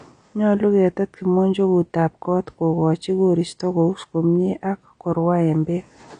nyolu ketet kimonjogutab koot kogoochi koristo kous komie ak korwaen beek.